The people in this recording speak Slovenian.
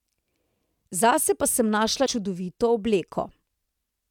Zase pa sem našla čudovito obleko.